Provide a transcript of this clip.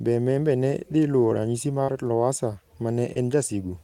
Be Membe ne dhi luwo ranyisi mar Lowassa ma ne en 'jasigu'?